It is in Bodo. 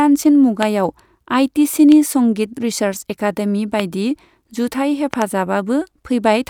गोदानसिन मुगायाव, आइटिसिनि संगित रिसार्स एकादेमि बायदि जुथाइ हेफाजाबाबो फैबाय